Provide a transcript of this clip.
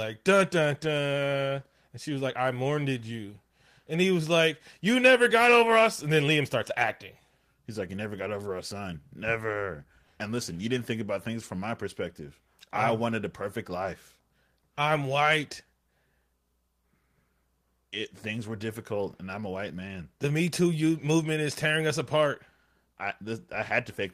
like, dun dun dun. And she was like, I mourned you and he was like, "You never got over us." And then Liam starts acting. He's like, "You never got over us, son. Never." And listen, you didn't think about things from my perspective. I wanted a perfect life. I'm white. It things were difficult, and I'm a white man. The Me Too you movement is tearing us apart. I this, I had to fake